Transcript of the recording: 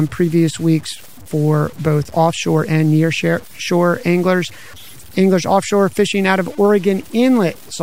previous weeks for both offshore and near shore anglers. Anglers offshore fishing out of Oregon Inlet saw